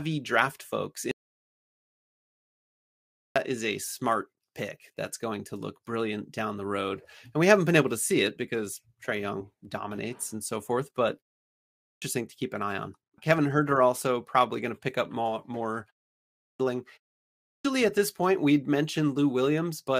draft folks in that is a smart pick that's going to look brilliant down the road. And we haven't been able to see it because Trae Young dominates and so forth, but interesting to keep an eye on. Kevin Huerter also probably going to pick up more, more handling. Usually at this point, we'd mention Lou Williams, but